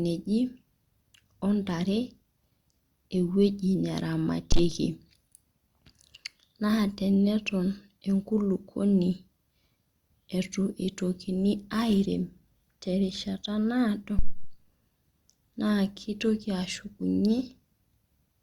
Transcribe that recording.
inkinejik o ntare ewueji naramatieki. Naa teneton enkulukuoni eitu eitokini airem terishata naado, naa keitoki ashukunye,